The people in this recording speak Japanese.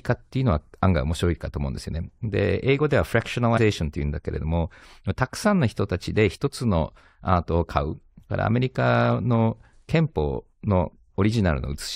化っていうのは案外面白いかと思うんですよね。で、英語ではフラクショナラゼーションっていうんだけれども、たくさんの人たちで一つのアートを買う。だからアメリカの憲法のオリジナルの写し